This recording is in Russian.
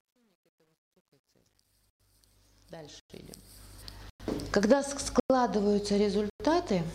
отношения к этой высокой цели. Дальше идем. Когда складываются результаты,